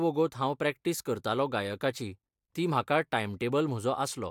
वोगोत हांव प्रॅक्टीस करतालों गायकाची, ती म्हाका टायम टॅबल म्हजो आसलो.